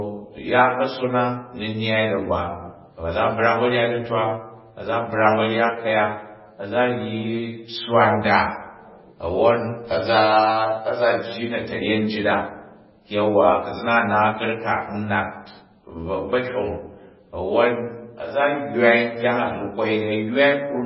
ya kason na, ni nyyai da mbu ku̱ ba zu brang u ba̱ryat ditway a̱ za brang u ba̱ryat ku̱yak, a̱ za ryi tsswa nda, a̱wwon a̱ za, a̱ za jyi na̱taryen njit a, yauwa ku zi na n naat ka̱rek ka n nat ba̱hyom, a̱ nwong a̱ za gwai nkyang a zi kwai ni, a ywai krum